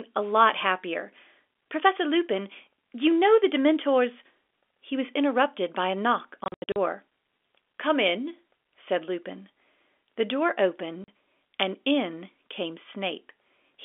a lot happier. Professor Lupin, you know the Dementors. He was interrupted by a knock on the door. Come in, said Lupin. The door opened, and in came Snape. He